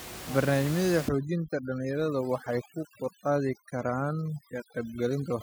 Barnaamijyada xoojinta dhalinyarada waxay kor u qaadi karaan ka qaybgalka